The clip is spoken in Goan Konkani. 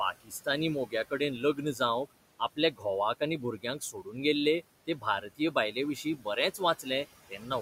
पाकिस्तानी मोग्याकडेन लग्न जावंक आपल्या घोवाक आनी भुरग्यांक सोडून गेल्ले ते भारतीय बायलेविशीं बरेंच वाचलें तेन्ना